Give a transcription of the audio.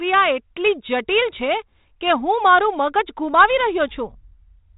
પ્રક્રિયા એટલી જટિલ છે કે હું મારું મગજ ગુમાવી રહ્યો છું!